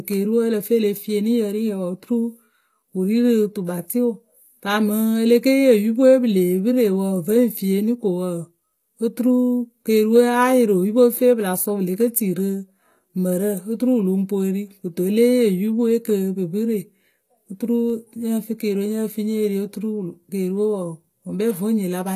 keeriwe wǝ́ ǝ lǝ fǝ e le fieeni yǝ ri ŋ yǝ wǝǝ oturu wǝ ri rǝ tukpatɩwʊ. Paa mǝŋ e le ke yee oyupǝ we wǝ́ pɨ lee pɨree wǝǝ, fe ŋ fieeni ko wǝǝ oturu keeriwe ayɩrɩ oyupwe fee pǝ la sʊ pǝ le ke tii rǝ mǝrǝ oturu wǝ lǝŋ poŋ e ri kɨto e lée yee oyupwe kɨ pɨ pɨre oturu nyǝ fǝ keeriwe nyǝ fǝ nye ri oturu keeriwe wǝǝ wǝ ŋkpɛ vǝ́ nyi la pa